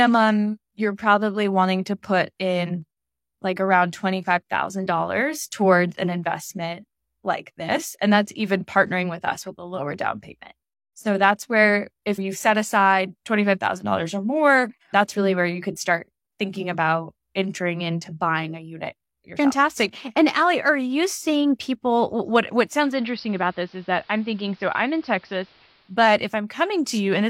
minimum you're probably wanting to put in like around $25,000 towards an investment like this. And that's even partnering with us with a lower down payment. So that's where, if you set aside $25,000 or more, that's really where you could start thinking about entering into buying a unit. Yourself. Fantastic. And Ali, are you seeing people? What What sounds interesting about this is that I'm thinking, so I'm in Texas, but if I'm coming to you and